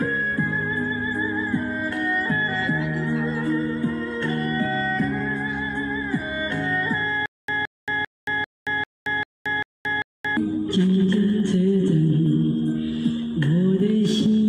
人。